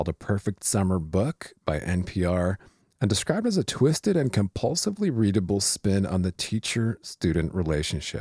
a perfect summer book by NPR and described as a twisted and compulsively readable spin on the teacher student relationship.